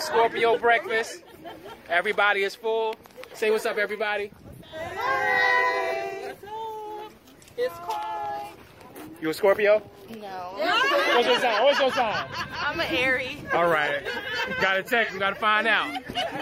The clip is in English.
Scorpio breakfast. Everybody is full. Say what's up, everybody. Hey. It's cold. You a Scorpio? No. What's your sign? What's your sign? I'm an Aries. All right. Got to check. We got to find out.